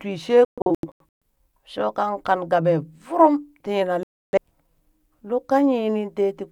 twii shee koo shoo kang gabe vorom ti yinalee luk ka yinin dee ti